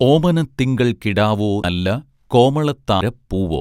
ഓമന തിങ്കൾ കിടാവോ നല്ല കോമള താമര പൂവോ